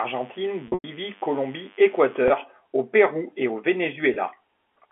Argentine, Bolivie, Colombie, Équateur, au Pérou et au Venezuela.